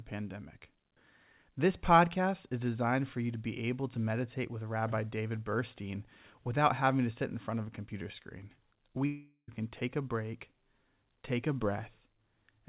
pandemic. This podcast is designed for you to be able to meditate with Rabbi David Burstein without having to sit in front of a computer screen. We can take a break, take a breath,